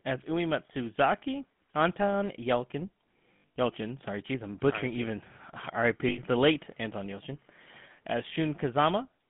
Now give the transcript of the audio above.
as Umi Matsuzaki, Anton Yelkin, Yelchin, sorry, geez, I'm butchering R. even R.I.P. The late Anton Yelchin as Shun Kazama,